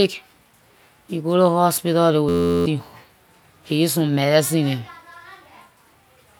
you go to hospital they will you. Give you some medicine dem,